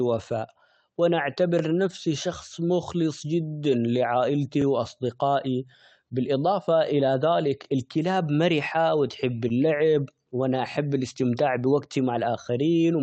،والوفاء ،وأنا أعتبر نفسي شخص مخلص جدًا لعائلتي ،وأصدقائي ، بالإضافة إلى ذلك الكلاب مرحة ،وتحب اللعب وأنا أحب الاستمتاع بوقتي مع الآخرين